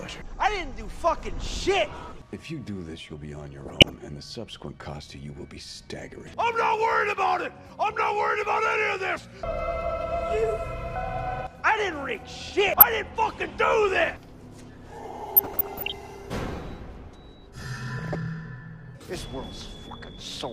pleasure. I didn't do fucking shit! If you do this, you'll be on your own, and the subsequent cost to you will be staggering. I'm not worried about it! I'm not worried about any of this! You... I didn't wreak shit! I didn't fucking do this! This world's fucking so